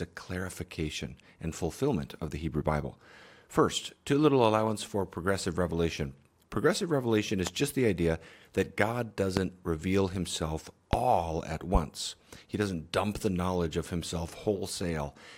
a clarification and fulfillment of the Hebrew Bible. First, too little allowance for progressive revelation. Progressive revelation is just the idea that God doesn't reveal himself all at once. He doesn't dump the knowledge of himself wholesale